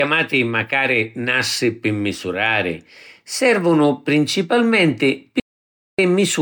chiamati macari nastri pi misurari, servunu principalmenti pi misuri